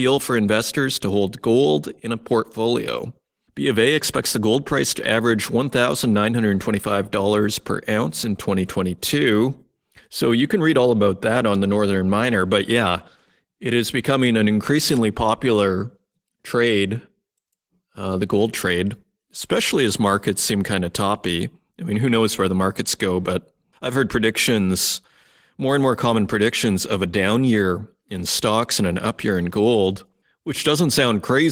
appeal for investors to hold gold in a portfolio. B of A expects the gold price to average $1,925 per ounce in 2022. So you can read all about that on the Northern Miner, but yeah, it is becoming an increasingly popular trade, uh, the gold trade, especially as markets seem kind of toppy. I mean, who knows where the markets go, but I've heard predictions more and more common predictions of a down year in stocks and an up year in gold, which doesn't sound crazy.